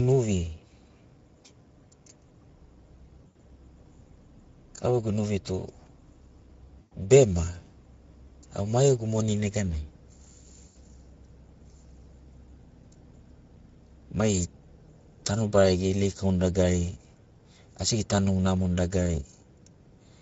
nuvi au ḡegu nuvi tu bema au maḡegu moni neganai mai tanobarai ḡe leikaun dagarari asi ḡetanu namoni dagarari